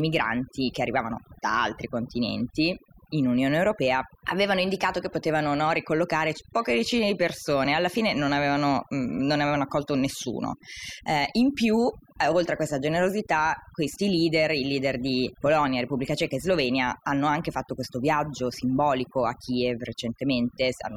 migranti che arrivavano da altri continenti in Unione Europea, avevano indicato che potevano no, ricollocare poche decine di persone, alla fine non avevano, mh, mm, non avevano accolto nessuno. Eh, in più eh, oltre a questa generosità, questi leader, i leader di Polonia, Repubblica Ceca e Slovenia, hanno anche fatto questo viaggio simbolico a Kiev recentemente, hanno